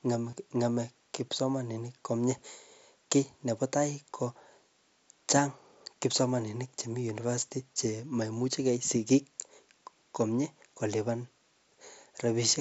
ngeme ngeme kisomaninik komyee. Kiy nepo tai ko chang' kipsomaninik chemii university che maimuchikei sigik komyee kolipan rabisiek